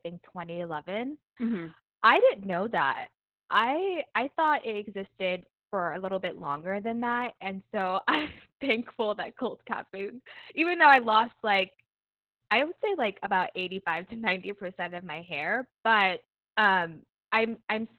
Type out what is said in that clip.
think 2011, mm-hmm. I didn't know that. I I thought it existed for a little bit longer than that, and so I'm thankful that cold capping, even though I lost like I would say like about 85 to 90 percent of my hair, but um I'm I'm